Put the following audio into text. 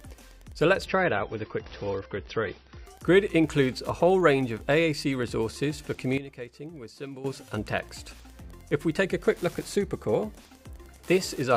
So let's try it out with a quick tour of Grid 3. Grid includes a whole range of AAC resources for communicating with symbols and text. If we take a quick look at Supercore, this is our